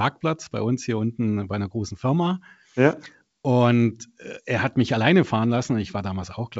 Parkplatz bei uns hier unten bei einer großen Firma. Ja. Und äh, er hat mich alleine fahren lassen. Ich war damals auch,